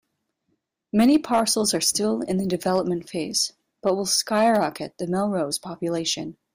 Many parcels are still in the development phase, but will skyrocket the Melrose population.